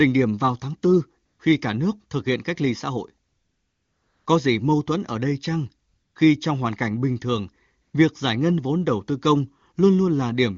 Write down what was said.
đỉnh điểm vào tháng 4 khi cả nước thực hiện cách ly xã hội. Có gì mâu thuẫn ở đây chăng? Khi trong hoàn cảnh bình thường, việc giải ngân vốn đầu tư công luôn luôn là điểm